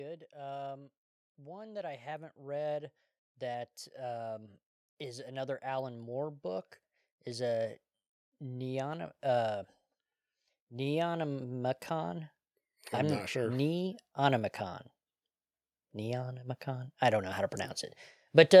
good. Um, one that I haven't read that um, is another Alan Moore book is a Neon, uh, Neonomicon. I'm, I'm not sure. Neonomicon. Neonomicon. I don't know how to pronounce it. But uh,